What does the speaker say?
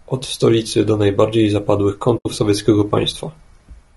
od stolicy do najbardziej zapadłych kątów sowieckiego państwa."